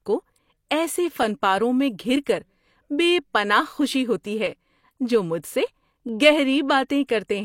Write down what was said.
کو ایسے فن پاروں میں گھِر کر بے پناہ خوشی ہوتی ہے جو مجھ سے گہری باتیں کرتے